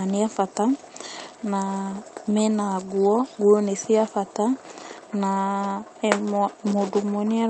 nĩ a bata, na me na nguo, nguo nĩ cia bata, na mũndũ ũmwe ĩ